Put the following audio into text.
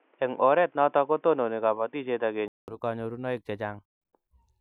Eng' oret notok ko tononi kabatishet akenyoru kanyorunoik che chang'